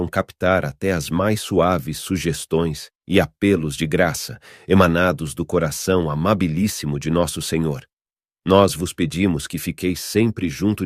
captar até as mais suaves sugestões e apelos de graça emanados do coração amabilíssimo de nosso Senhor. Nós vos pedimos que fiqueis sempre junto